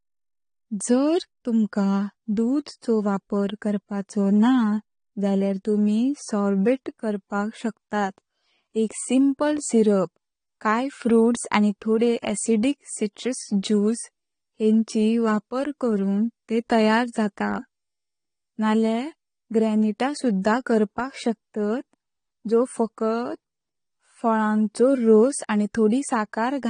जर तुमका दूध चो वापार करपाचो ना जाल्यार तुम्ही सॉर्बेट करपाक शकतात, एक सिंपल सिरप। काय फ्रूट्स आनी थोडे ऍसिडिक साइट्रस ज्यूस हेंचो वापार करुन ते तयार जाता, नलया ग्रॅनिटा सुध्दा करपाक शकतात जो फकत फलांचो रस आनी थोडी साखर